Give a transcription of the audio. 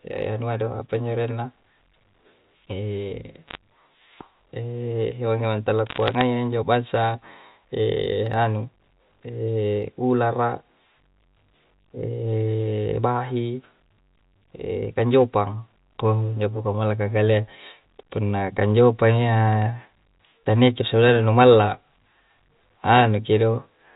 anua do apa injo renna hewa-hewan tallo kua ngae injo bassa, anu ulara', bahi, kanjopang. Konjo komalla kagallea, kunna kanjopa iya tane'ce soloro nu mal'la, anu ki do,